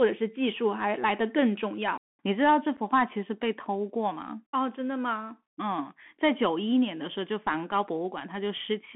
者是技术还来得更重要。你知道这幅画其实被偷过吗？哦，真的吗？嗯，在九一年的时候，就梵高博物馆他就失窃